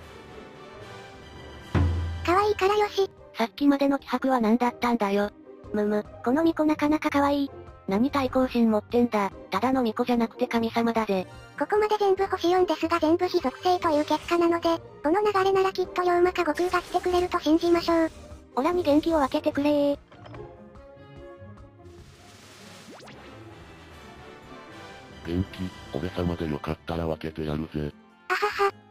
可愛いからよし。さっきまでの気迫は何だったんだよ。むむ、この巫女なかなか可愛い。何対抗心持ってんだ。ただの巫女じゃなくて神様だぜ。ここまで全部星4ですが全部非属性という結果なので、この流れならきっと龍馬か悟空が来てくれると信じましょう。オラに元気を分けてくれー。元気、俺様でよかったら分けてやるぜ。あはは。